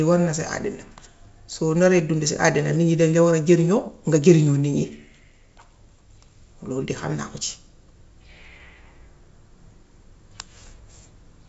wër na si àddina. Soo naree dundu si àddina, nit dañ la war di jëriñoo, nga jëriñoo nit ñi. Lool de xam naa ko ci.